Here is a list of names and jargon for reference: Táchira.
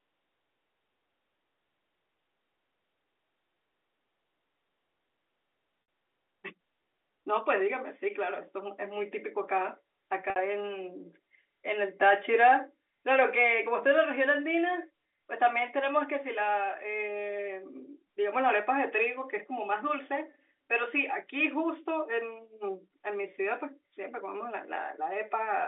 No, pues dígame, sí, claro, esto es mu- es muy típico acá, acá en, en el Táchira. Claro que como estoy en la región andina, pues también tenemos que si la, eh, digamos, las arepas de trigo, que es como más dulce, pero sí, aquí justo en, en mi ciudad, pues siempre comemos la, la, la arepa